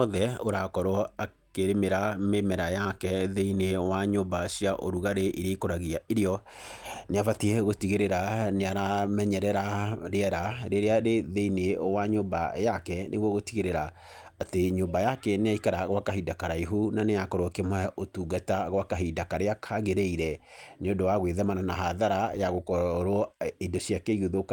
wothe ũrakorwo akĩrĩmĩra mĩmera yake, thĩinĩ wa nyũmba cia ũrugarĩ iria ikũragia irio, nĩ abatiĩ gũtigĩrĩra nĩ aramenyerera rĩera rĩrĩa rĩ thĩinĩ wa nyũmba yake, nĩguo gũtigĩrĩra atĩ nyũmba yake nĩ yaikara gwa kahinda karaihu, na nĩ yakorwo ĩkĩmũhe ũtungata gwa kahinda karĩa kagĩrĩire, nĩ ũndũ wa gũthemana na hathara ya gũkorwo indo ciake igĩthũka